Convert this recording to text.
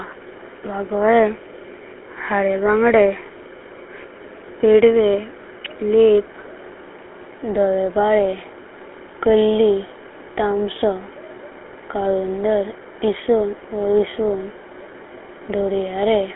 वागोळे, हारे बांगडे, पेड्डवे, लेपो, धोवे बाळे। कार्ली, तांसो, कालुंदर, इसावण वा विसावण, धोद्याऱो।